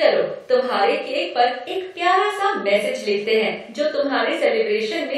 चलो तुम्हारे केक पर एक प्यारा सा मैसेज लिखते हैं, जो तुम्हारे सेलिब्रेशन में